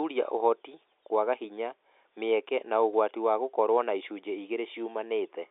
Ũhoti, kwaga hinya, mĩeke, na ũgwati gũkoragwo na icunjĩ igĩrĩ ciumanĩte.